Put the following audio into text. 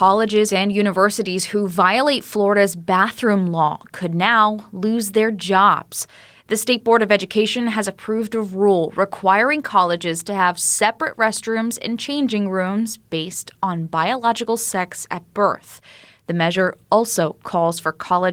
colleges and universities who violate Florida's bathroom law could now lose their jobs. The State Board of Education has approved a rule requiring colleges to have separate restrooms and changing rooms based on biological sex at birth. The measure also calls for colleges